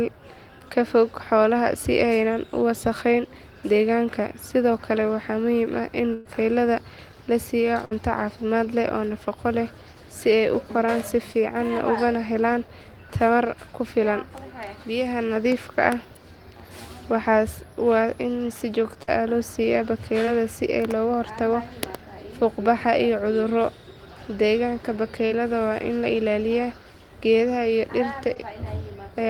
wasaqen deganka kale waxaa muhiim ah in bakeylaada lasiyo cunto cafimaad leh, biya nadhiif ah waa in si jogto ah lo siya,